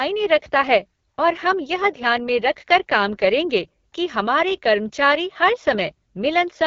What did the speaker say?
मायने रखता है और हम यह ध्यान में रखकर काम करेंगे कि हमारे कर्मचारी हर समय मिलनसार